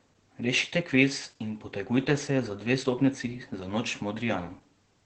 Rešite kviz in potegujte se za dve vstopnici za Noč Modrijanov!